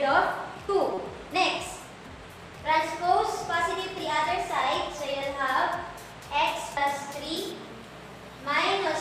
root of 2. Next, transpose positive the other side so you'll have x plus 3 minus